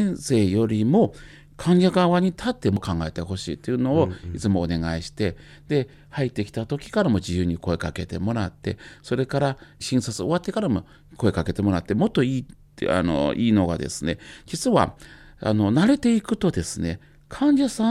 生よりも患者側に立って物を考えてほしいというのをいつもお願いして、で入ってきた時からも自由に声かけてもらってそれから診察終わってからも声かけてもらってもっといいってあのいいのがですね実はあの慣れていくとですね患者さ